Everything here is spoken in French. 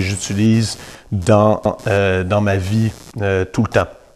j'utilise dans, euh, dans ma vie euh, tout le temps.